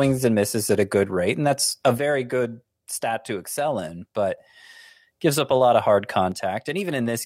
swings and misses at a good rate, and that's a very good stat to excel in, but gives up a lot of hard contact. And even in this